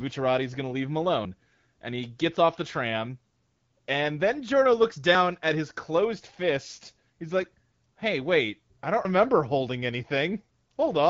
Bucciarati's gonna leave him alone, and he gets off the tram, and then Giorno looks down at his closed fist. He's like, "Hey, wait, I don't remember holding anything. Hold